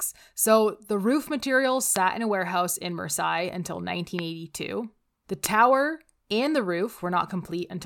So the roof material sat in a warehouse in Marseille until 1982. The tower and the roof were not complete until